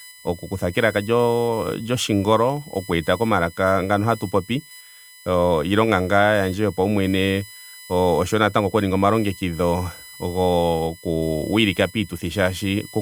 oku kutha kelaka lyoshingolo oku eta komalaka nga hatu popi. o- iilonga ngaa yandje yopaumwene. oshowo natango oku ninga omalongekidho goku wilika piituthi molwaashoka oku